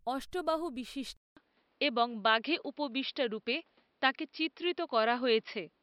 অষ্টবাহু বিশিষ্টা এবং বাঘে উপবিষ্টা রূপে তাঁকে চিত্রিত করা হয়েছে।